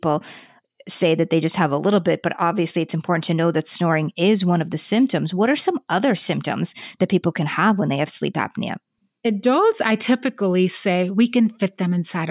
people say that they just have a little bit, but obviously it's important to know that snoring is one of the symptoms. What are some other symptoms that people can have when they have sleep apnea? adults, I typically say we can fit them inside